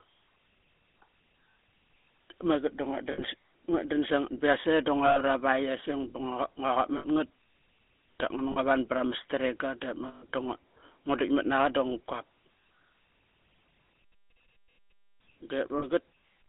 dep magat da ngua dan sangat iyasei da ngua quap ama viyesang matngat ngua quap matngat ngua van brama stringa da ngua ditmatnaqu da ngua quap matngat dep maget